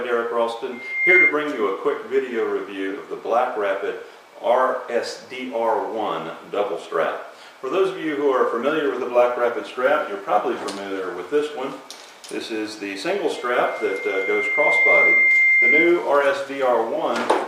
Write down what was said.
Derek Ralston, here to bring you a quick video review of the BlackRapid RSDR1 double strap. For those of you who are familiar with the BlackRapid strap, you're probably familiar with this one. This is the single strap that uh, goes crossbody. The new RS DR-1